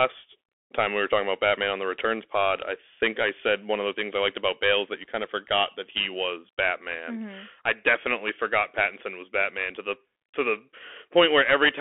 last time we were talking about Batman on the Returns pod, I think I said one of the things I liked about Bale is that you kind of forgot that he was Batman. Mm-hmm. I definitely forgot Pattinson was Batman to the to the point where every